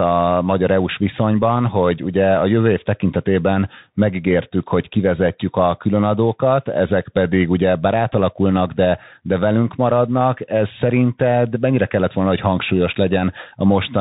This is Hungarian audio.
a magyar EU-s viszonyban, hogy ugye a jövő év tekintetében megígértük, hogy kivezetjük a különadókat, ezek pedig ugye bár átalakulnak, de, de velünk maradnak. Ez szerinted mennyire kellett volna, hogy hangsúlyos legyen a mostani